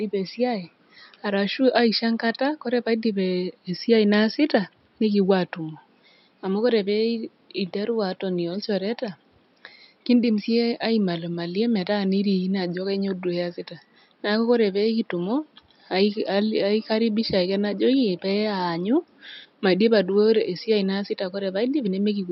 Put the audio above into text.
esiai. Arashu aisho enkata ore pee aidip esiai naasita nekipuo aatumo. Amu ore pee interu atoni olchoreta, kindim sii iyie aimalimalie metaa nirikino ajo kainyoo duo iasita. Neaku ore pee kitumo, aikaribisha ake najoki pee aanyu maidipa duo esiai naasita ore paidip nemekipuo